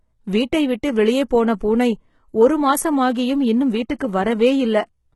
வீட்டை விட்டு வெளியே போன பூனை, ஒரு மாசம் ஆயும் இன்னும் வீட்டுக்கு வரவே இல்ல.